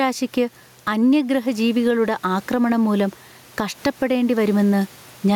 അന്യഗ്രഹജീവികളുടെ ആക്രമണം മൂലം കഷ്ടപ്പെടേണ്ടിവരുമെന്നു ഞാൻ